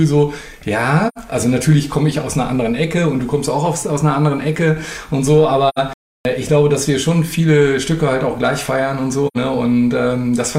so, ja, also natürlich komme ich aus einer anderen Ecke und du kommst auch aus, aus einer anderen Ecke und so, aber äh, ich glaube, dass wir schon viele Stücke halt auch gleich feiern und so, ne? Und ähm, das fand